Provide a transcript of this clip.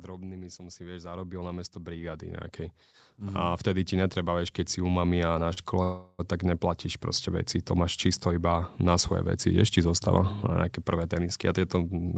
drobnými som si, vieš, zarobil na mesto brigády nejakej. Mm. A mhm. vtedy ti netreba, vieš, keď si u mami a na škole, tak neplatíš proste veci. To máš čisto iba na svoje veci. Ešte zostáva mhm. na nejaké prvé tenisky a tieto, neviem,